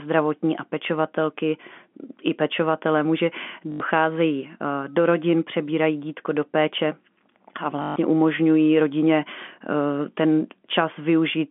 zdravotní a pečovatelky i pečovatelé muže docházejí do rodin, přebírají dítko do péče a vlastně umožňují rodině eh, ten čas využít